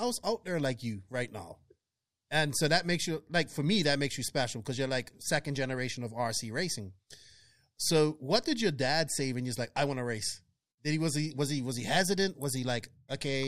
else out there like you right now. And so that makes you like for me that makes you special because you're like second generation of RC racing. So what did your dad say when he's like I want to race? Did he was he was he was he hesitant? Was he like okay